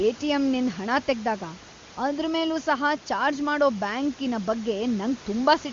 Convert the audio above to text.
ಎಟಿಎಂನಿಂದ್ ಹಣ ತೆಗ್ದಾಗ ಅದ್ರ ಮೇಲೂ ಸಹ ಚಾರ್ಜ್ ಮಾಡೋ ಬ್ಯಾಂಕಿನ್ ಬಗ್ಗೆ ನಂಗ್ ತುಂಬಾ